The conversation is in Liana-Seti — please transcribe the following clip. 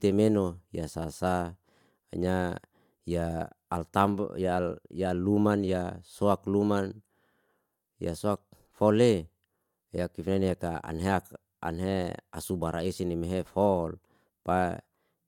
fitemeno ya sasa nya ya altamba ya yal luman ya soak luman ya soak fo le yakif nenei yaka anheak anhek asubara ese neme hese fol pa